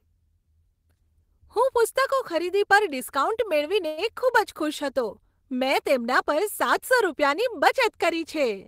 હું પુસ્તકોની ખરીદી પર ડિસ્કાઉન્ટ મેળવીને ખૂબ જ ખુશ હતો. મેં તેમના પર સાત સો રૂપિયાની બચત કરી છે!